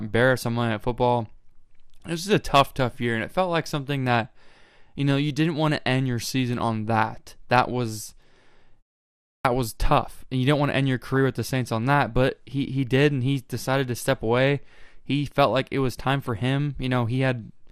embarrassed on Monday Night Football this is a tough, tough year, and it felt like something that, you know, you didn't want to end your season on that. That was that was tough, and you don't want to end your career with the Saints on that. But he he did, and he decided to step away. He felt like it was time for him. You know, he had